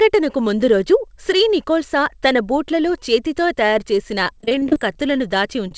సంఘటనకు ముందు రోజు, శ్రీ నికోల్స తన బూట్లలో చేతితో తయారు చేసిన రెండు కత్తులను దాచి